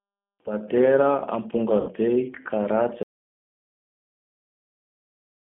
Batera, aponga bey, karatsaky.